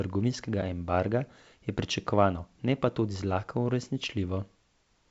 trgovinskega embarga, je pričakovano, ne pa tudi zlahka uresničljivo.